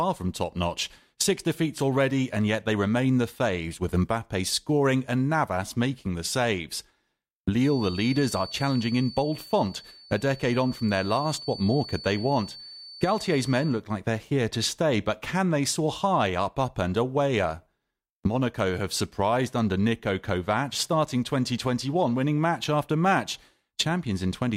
from top notch. Six defeats already, and yet they remain the faves, with Mbappe scoring and Navas making the saves. Lille, the leaders, are challenging in bold font. A decade on from their last, what more could they want? Galtier's men look like they're here to stay, but can they soar high up, up, and away? Monaco have surprised under Niko Kovac, starting 2021, winning match after match. Champions in